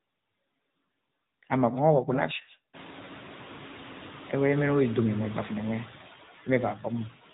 ama gwang ọgwọgunẹ ashi ẹwẹ ẹrẹ ẹmẹn ọrọk ẹdọdọngi nwẹ ikpafṫnẹ yẹ ẹmẹ ẹvọi agọb mọ